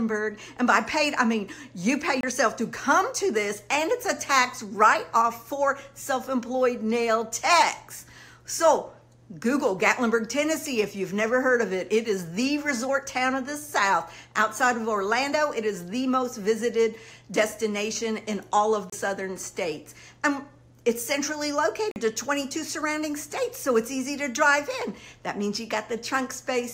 And by paid, I mean you pay yourself to come to this, and it's a tax write off for self employed nail techs. So, Google Gatlinburg, Tennessee, if you've never heard of it. It is the resort town of the South. Outside of Orlando, it is the most visited destination in all of the southern states. And it's centrally located to 22 surrounding states, so it's easy to drive in. That means you got the trunk space